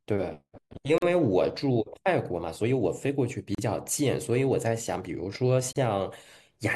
对，因为我住泰国嘛，所以我飞过去比较近，所以我在想，比如说像雅